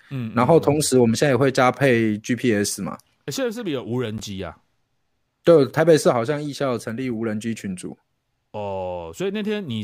嗯，然后同时我们现在也会加配 GPS 嘛。现在是不是有无人机啊？对，台北市好像艺校成立无人机群组。哦，所以那天你